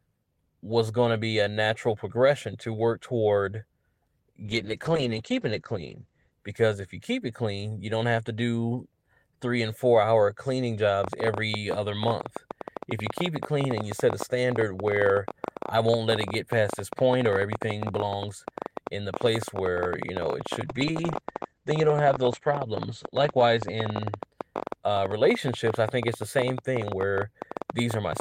was going to be a natural progression to work toward getting it clean and keeping it clean. Because if you keep it clean, you don't have to do three and four hour cleaning jobs every other month. If you keep it clean and you set a standard where I won't let it get past this point or everything belongs in the place where, you know, it should be, then you don't have those problems. Likewise, in uh, relationships, I think it's the same thing where these are my